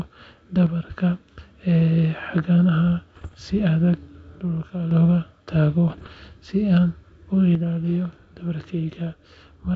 dhabarka, cagahana si adag dhulka loogu taago, si aan u ilaaliyo dhabarkeyga.